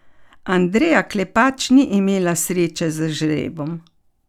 Andreja Klepač ni imela sreče z žrebom.